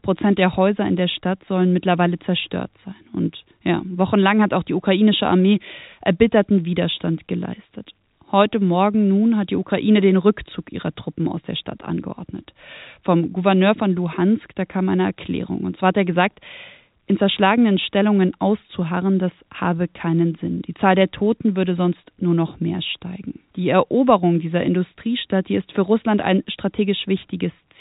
Prozent der Häuser in der Stadt sollen mittlerweile zerstört sein. Und ja, wochenlang hat auch die ukrainische Armee erbitterten Widerstand geleistet. Heute Morgen nun hat die Ukraine den Rückzug ihrer Truppen aus der Stadt angeordnet. Vom Gouverneur von Luhansk, da kam eine Erklärung. Und zwar hat er gesagt, in zerschlagenen Stellungen auszuharren, das habe keinen Sinn. Die Zahl der Toten würde sonst nur noch mehr steigen. Die Eroberung dieser Industriestadt, die ist für Russland ein strategisch wichtiges